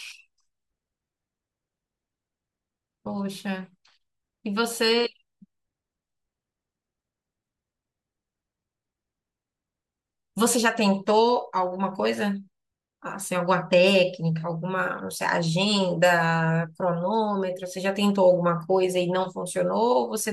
poxa. E você, você já tentou alguma coisa? Assim, alguma técnica, alguma, não sei, agenda, cronômetro? Você já tentou alguma coisa e não funcionou? Ou você